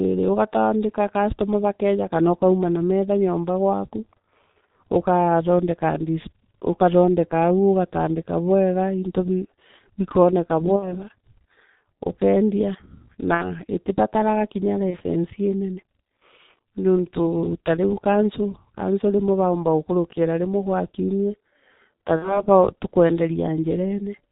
twiri ugatandika kastoma bakeiya kana ukauma na metha nyomba gwaku ukathondeka ukathondeka aguu ugatandika bweega into bi bikooneka bwega ukendia na itibataega kinya kicense inene niuntu ta riu kanco kanco rimwe baumba gukurukiira rimwe gwa kiumia tarira bau tukuenderia njirene